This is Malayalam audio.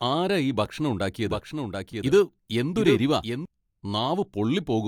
ആരാ ഈ ഭക്ഷണം ഉണ്ടാക്കിയത്? ഇത് എന്തൊരു എരിവാ , നാവ് പൊള്ളിപ്പോകും .